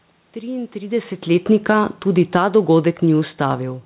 Triintridesetletnika tudi ta dogodek ni ustavil.